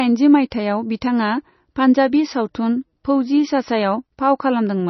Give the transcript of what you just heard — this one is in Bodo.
दाइनजि माइथायाव बिथाङा पान्जाबि सावथुन फौजी चाचायाव फाव खालामदोंमोन।